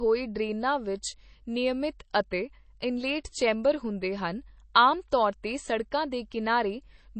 ਹੋਏ ਡਰੇਨਾਂ ਵਿੱਚ ਨਿਯਮਿਤ ਅਤੇ ਇਨਲੈੱਟ ਚੈਂਬਰ ਹੁੰਦੇ ਹਨ ਆਮ ਤੌਰ 'ਤੇ ਸੜਕਾਂ ਦੇ ਕਿਨਾਰੇ